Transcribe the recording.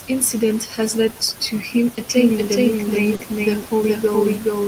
incident has led to him attaining the nickname "The Holy Goalie".